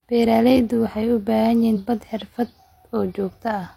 Beeraleydu waxay u baahan yihiin tababar xirfadeed oo joogto ah.